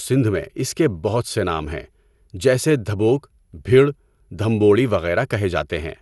سندھ میں اس کے بہت سے نام ہیں، جیسے دھبوک ، بھڑ ، دھَنْبوڑی وغیرہ کہے جاتے ہیں۔